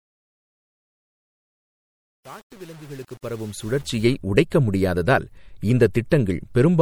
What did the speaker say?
ஏடீசு எகிப்தி கொசுவிலிருந்து காட்டு விலங்குகளுக்கு பரவும் சுழற்சியை, உடைக்க முடியாததால் இந்த திட்டங்கள்